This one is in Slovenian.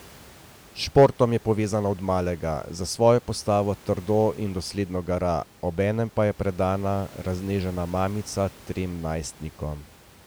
S športom je povezana od malega, za svojo postavo trdo in dosledno gara, obenem pa je predana, raznežena mamica trem najstnikom.